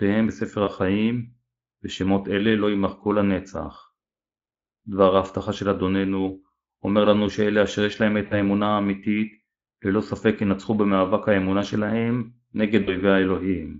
שמותיהם בספר החיים, ושמות אלה לא יימחקו לנצח. דבר ההבטחה של אדוננו אומר לנו שאלה אשר יש להם את האמונה האמיתית, ללא ספק ינצחו במאבק האמונה שלהם נגד אויבי האלוהים.